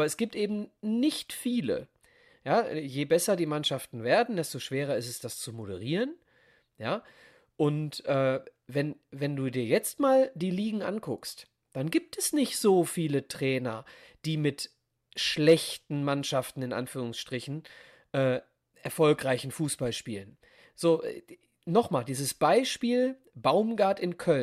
es gibt eben nicht viele. Ja, je besser die Mannschaften werden, desto schwerer ist es, das zu moderieren. Ja, und äh, wenn, wenn du dir jetzt mal die Ligen anguckst, dann gibt es nicht so viele Trainer, die mit schlechten Mannschaften in Anführungsstrichen äh, erfolgreichen Fußball spielen. So, äh, nochmal, dieses Beispiel Baumgart in Köln.